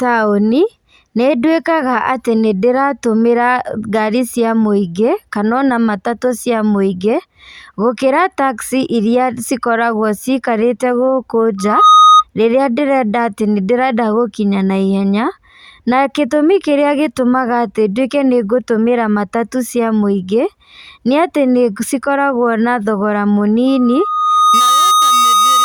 taũni, nĩndũĩkaga atĩ nĩndĩratũmĩra ngari cia mũingĩ, kana ona matatũ cia mũingĩ, gũkĩra taxi iria cikoragwo cikarĩte gũkũ nja, rĩrĩa ndĩrenda atĩ nĩndĩrenda gũkinya na ihenya, na gĩtũmi kĩrĩa gĩtũmaga atĩ nduĩke ningũtũmĩra matatũ cia mũingĩ, nĩatĩ nĩcikoragwo na thogora mũnini, na we ta mũthii